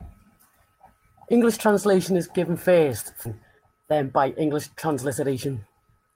English translation is given first, followed version, then by English transliteration.